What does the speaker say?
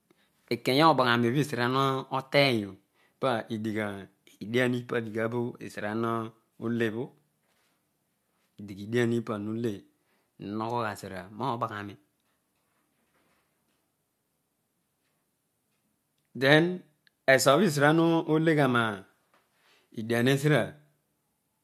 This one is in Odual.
ikeya obaaha olo ezra moteny poedighediobh ezira mole obho mehogha zira mooberghami then ezobho ezira lolegha nedian obho tezira abho